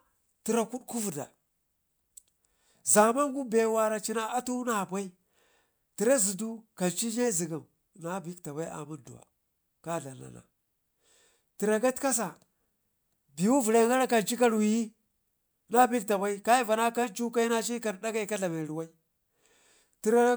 təra kutkuuədda zaman gu bewara cina atu nabai tera zudu kancinye zegim, cina biƙta bai a mu nduwe ka dlam mana təra gatkasa biwu vərrengara kanci ka ruyi na bikta bai kaivana kan cu kayi kam dakai ka dlame ruwai, təra